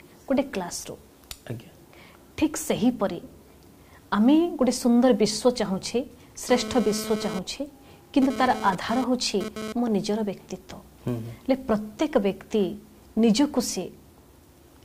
ଗୋଟେ କ୍ଲାସରୁମ୍ ଠିକ୍ ସେହିପରି ଆମେ ଗୋଟେ ସୁନ୍ଦର ବିଶ୍ୱ ଚାହୁଁଛେ ଶ୍ରେଷ୍ଠ ବିଶ୍ୱ ଚାହୁଁଛେ କିନ୍ତୁ ତାର ଆଧାର ହେଉଛି ମୋ ନିଜର ବ୍ୟକ୍ତିତ୍ୱ ହେଲେ ପ୍ରତ୍ୟେକ ବ୍ୟକ୍ତି ନିଜକୁ ସେ